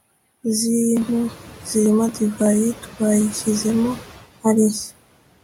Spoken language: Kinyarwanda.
z'impu zirimo divayi twayishyizemo ari nshya